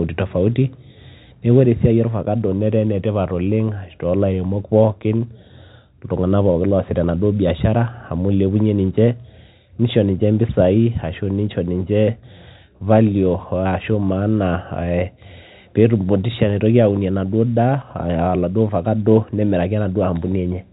netaa ena siai enetipat oleng too ilaremok pookin ishooo ninye mpisai netum motisha naitokii aunie ovacado nimiraki enkambuni